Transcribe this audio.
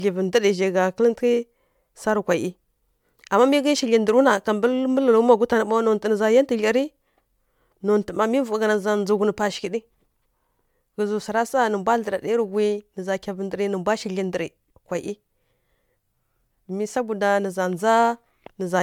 sǝlǝntǝghǝ ndǝrǝ zhai gha kǝlǝntǝghǝ sarǝ kwa ˈiyi ama mi ghǝi sǝlǝntǝghǝ ndǝreǝw na wai yá ntudlyarǝ nontǝ ma nǝ za ndzǝghunǝ pa shighǝɗǝ ghǝzǝ swara sa nǝ mbwa dlǝra ɗai rǝ ghui nǝ za cidlyivǝ ndǝrǝ sǝlǝntǝghǝ ndǝrǝ kwa ˈiyi do sabunda nǝ za